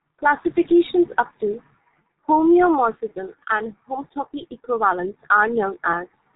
Classifications up to homeomorphism and homotopy equivalence are known, as